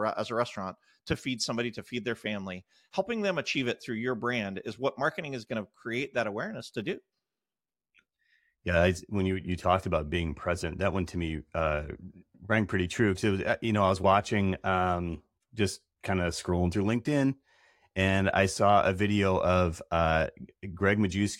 a, as a restaurant to feed somebody, to feed their family. Helping them achieve it through your brand is what marketing is going to create that awareness to do. Yeah, I, when you you talked about being present, that one to me uh, rang pretty true because it was uh, you know I was watching um, just kind of scrolling through LinkedIn, and I saw a video of uh, Greg Majewski